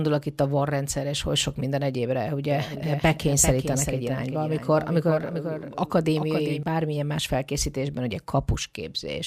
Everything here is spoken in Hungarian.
gondolok itt a varrendszer és hogy sok minden egyébre ugye bekényszerítenek egy irányba, amikor, amikor akadémiai vagy bármilyen más felkészítésben ugye kapusképzés,